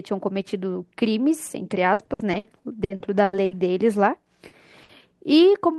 tinham cometido crimes, entre aspas, né? Dentro da lei deles lá. E como